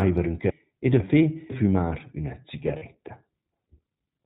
baiver ün cafè ed a fümar üna cigaretta.